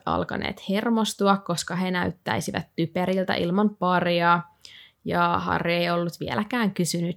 alkaneet hermostua, koska he näyttäisivät typeriltä ilman paria, ja Harry ei ollut vieläkään kysynyt